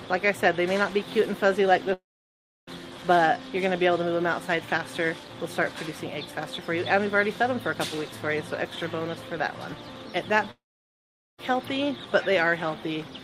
like I said, they may not be cute and fuzzy like this but you're going to be able to move them outside faster. They'll start producing eggs faster for you. And we've already fed them for a couple weeks for you, so extra bonus for that one. At that healthy, but they are healthy